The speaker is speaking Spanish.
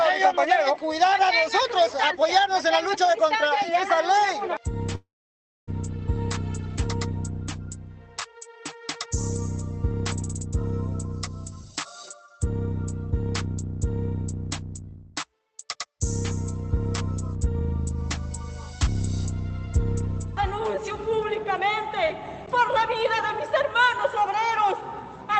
Ellos nos cuidar a nosotros, apoyarnos en la lucha de contra esa ley. Anuncio públicamente la vida de mis hermanos.